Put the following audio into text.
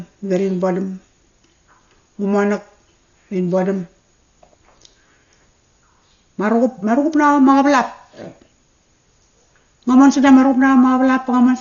bodam. Ma ruqup, ma ruqup na'ap ama qavalap. Ngua mon sadama ruqup na'ap ama qavalap, ngua mon